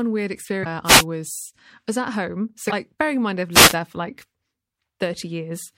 weird experience where I was I was at home. So like bearing in mind I've lived there for like 30 years